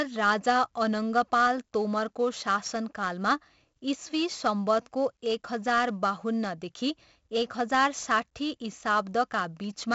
राजा अनङ्गपाल तोमरको शासनकालमा इस्वी सम्वत्‌को एक हजार बाहुन्नदेखि एक हजार साट्ठी इशाब्दका बिचमा